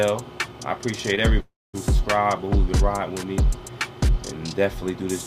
bell. I appreciate everybody who subscribed or who's been riding with me and definitely do this